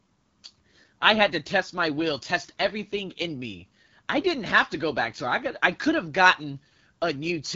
I had to test my will, test everything in me. I didn't have to go back to her. I could I could have gotten a new